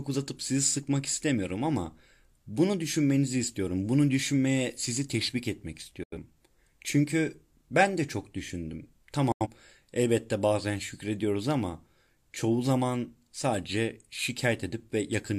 uzatıp sizi sıkmak istemiyorum ama bunu düşünmenizi istiyorum. Bunu düşünmeye sizi teşvik etmek istiyorum. Çünkü ben de çok düşündüm. Tamam elbette bazen şükrediyoruz ama çoğu zaman sadece şikayet edip ve